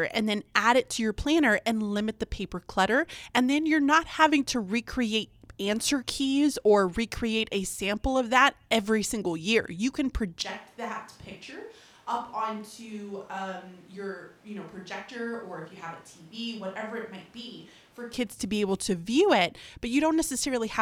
and then add it to your planner and limit the paper clutter. And then you're not having to recreate answer keys or recreate a sample of that every single year. You can project that picture up onto um, your, you know, projector or if you have a TV, whatever it might be, for kids to be able to view it. But you don't necessarily have